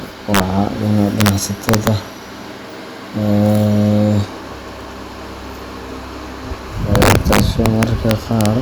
waca ganacsatada